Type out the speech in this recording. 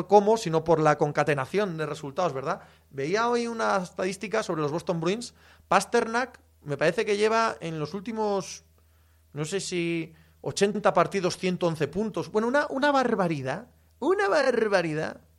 cómo, sino por la concatenación de resultados, ¿verdad? Veía hoy una estadística sobre los Boston Bruins. Pasternak me parece que lleva en los últimos, no sé si 80 partidos, 111 puntos. Bueno, una, una barbaridad, una barbaridad.